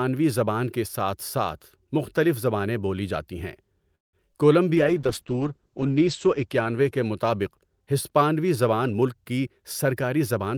زبان کے ساتھ ساتھ مختلف زبانیں بولی جاتی ہیں۔ کولمبیائی دستور انیس سو اکیانوے کے مطابق ہسپانوی زبان ملک کی سرکاری زبان